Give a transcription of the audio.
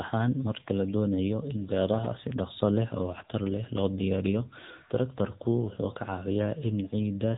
ahaan marka la doonayo in beeraha si dhaqso leh oo waxtar leh loo diyaariyo. Traktoorku wuxuu ka caawiyaa in ciidda